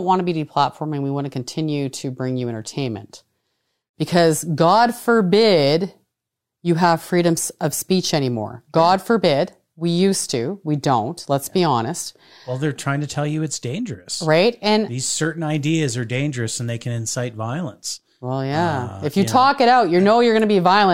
want to be deplatforming. We want to continue to bring you entertainment because God forbid you have freedoms of speech anymore. God forbid. We used to, we don't, let's be honest. Well, they're trying to tell you it's dangerous. Right? And these certain ideas are dangerous and they can incite violence. Well, yeah. Uh, if you yeah. talk it out, you know you're going to be violent.